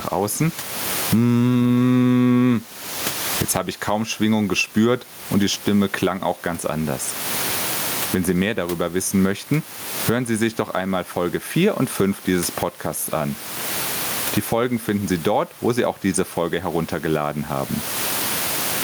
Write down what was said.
außen hm. Jetzt habe ich kaum Schwingung gespürt und die Stimme klang auch ganz anders. Wenn Sie mehr darüber wissen möchten, hören Sie sich doch einmal Folge 4 und 5 dieses Podcasts an. Die Folgen finden Sie dort, wo Sie auch diese Folge heruntergeladen haben.